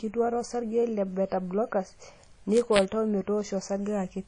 enkuatata osarge le beta blockers neiko oltau meetosho osarge akiti.